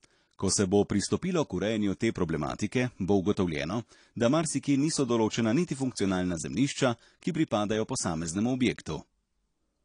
Ko se bo pristopilo k urejanju te problematike, bo ugotovljeno, da marsikje niso določena niti funkcionalna zemljišča, ki pripadajo posameznemu objektu.